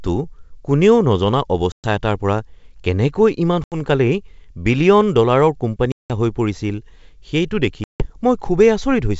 কোনেও নজনা অৱস্থা এটাৰ পৰা কেনেকৈ ইমান সোনকালেই বিলিয়ন ডলাৰৰ কোম্পানী এটা হৈ পৰিছিল সেইটো দেখি মই খুবেই আচৰিত